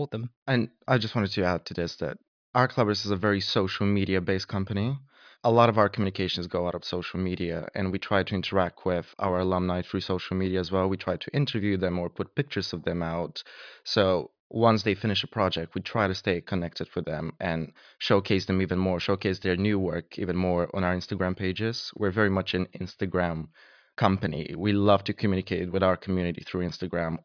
them. And I just wanted to add to this that Art Clubbers is a very social media based company. A lot of our communications go out of social media, and we try to interact with our alumni through social media as well. We try to interview them or put pictures of them out. So once they finish a project, we try to stay connected with them and showcase them even more, showcase their new work even more on our Instagram pages. We're very much an Instagram company. We love to communicate with our community through Instagram